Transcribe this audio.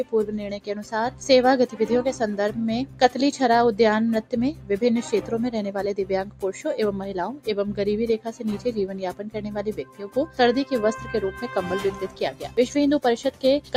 पूर्व निर्णय के अनुसार सेवा गतिविधियों के संदर्भ में कतली छरा उद्यान नृत्य में विभिन्न क्षेत्रों में रहने वाले दिव्यांग पुरुषों एवं महिलाओं एवं गरीबी रेखा ऐसी नीचे जीवन यापन करने वाले व्यक्तियों को सर्दी के वस्त्र के रूप में कम्बल वितरित किया गया विश्व हिंदू परिषद के